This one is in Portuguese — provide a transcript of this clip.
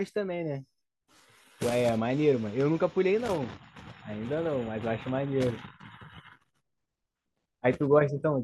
também, né? Ué, é maneiro, mano. Eu nunca pulei, não. Ainda não, mas eu acho maneiro. Aí tu gosta, então,